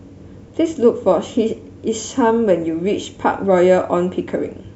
please look for Isham when you reach Park Royal On Pickering